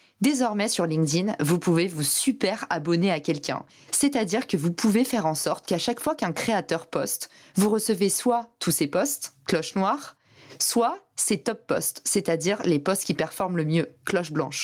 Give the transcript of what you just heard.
Désormais sur LinkedIn, vous pouvez vous super abonner à quelqu'un. C'est-à-dire que vous pouvez faire en sorte qu'à chaque fois qu'un créateur poste, vous recevez soit tous ses posts, cloche noire, soit ses top posts, c'est-à-dire les posts qui performent le mieux, cloche blanche.